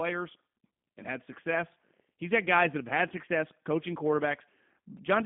players and had success. He's had guys that have had success coaching quarterbacks. John